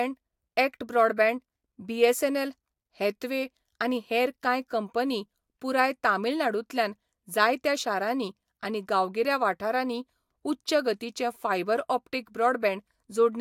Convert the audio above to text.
act broadband, BSNL, Hathway, आनी हेर कांय कंपनीं पुराय तमिळनाडूंतल्या जायत्या शारांनी आनी गांवगिऱ्या वाठारांनी उच्च गतीचें फायबर ऑप्टिक ब्रॉडबँड जोडणी